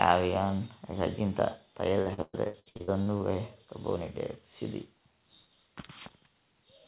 caawiyaan hagaajinta tayada hawada iyadoo nuugaya kaboni dioksidi.